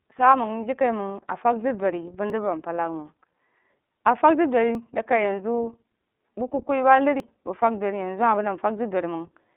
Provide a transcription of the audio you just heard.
sah məng jirikaiməng a fəg zəg duri vən zəg a ngbanlag məng a fəg zəg duri dag kah yen zu bəng ku ku yi ba nari bəng fəg duri yen zu hah bəng dan fəg zəg duri məng